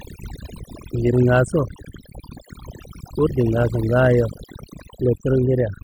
njiringaso wurdingaso ngaayo letromngedea,